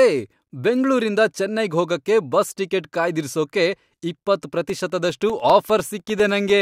ಬೆಂಗ್ಳೂರಿಂದ ಚೆನ್ನೈಗ್ ಹೋಗಕ್ಕೆ ಬಸ್ ಟಿಕೆಟ್ ಕಾಯ್ದಿರ್ಸೋಕೆ ಇಪ್ಪತ್ತ್ ಪ್ರತಿಶತದಷ್ಟು ಆಫರ್ ಸಿಕ್ಕಿದೆ ನಂಗೆ!